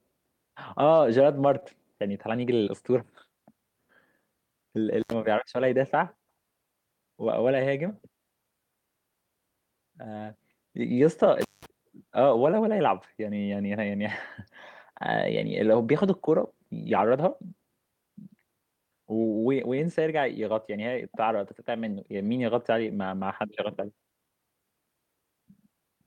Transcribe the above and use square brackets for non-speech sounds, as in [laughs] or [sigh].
آه جيرارد مارتن يعني تعالى نيجي للاسطوره اللي ما بيعرفش ولا يدافع ولا يهاجم آه يا اسطى اه ولا ولا يلعب يعني يعني يعني [laughs] آه، يعني لو بياخد الكرة يعرضها و- وينسى يرجع يغطي يعني هي تعرض تتقطع منه يعني مين يغطي عليه ما ما حدش يغطي عليه